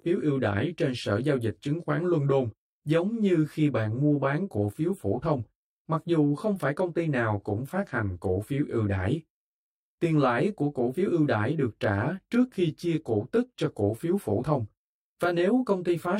phiếu ưu đãi trên Sở giao dịch chứng khoán London, giống như khi bạn mua bán cổ phiếu phổ thông, mặc dù không phải công ty nào cũng phát hành cổ phiếu ưu đãi tiền lãi của cổ phiếu ưu đãi được trả trước khi chia cổ tức cho cổ phiếu phổ thông. Và nếu công ty phá